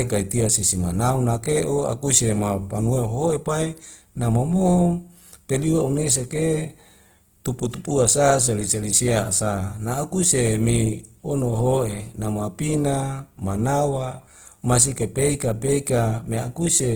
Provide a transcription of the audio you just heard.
kaitia sisi manauna ke'o akuse mahu panu wei hoe pae namomo pediwa une seke tupu tupua sa seli seli sia sa na'akuse mi hono ho'e namapina manawa masike peika peika meakuse